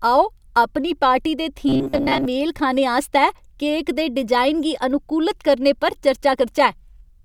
आओ अपनी पार्टी दे थीम कन्नै मेल खाने आस्तै केक दे डिजाइन गी अनुकूलत करने पर चर्चा करचै।